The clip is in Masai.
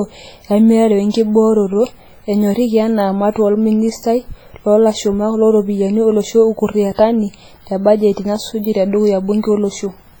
e mirare wenkitobira, enyoriki ena matua olministai loolashumak looropiyiani olosho Ukur Yatani te bajeti nasuju, tedukuya bungee olosho.